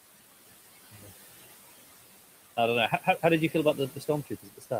Uh, I don't know. How, how did you feel about the, the stormtroopers at the start?